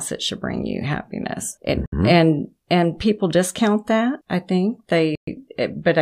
it should bring you happiness. It, mm-hmm. And and people discount that i think they it, but